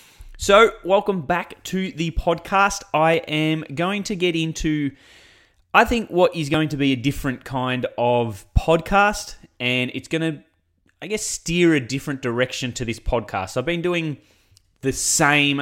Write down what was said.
So, welcome back to the podcast. I am going to get into, I think, what is going to be a different kind of podcast, and it's going to, I guess, steer a different direction to this podcast. I've been doing the same,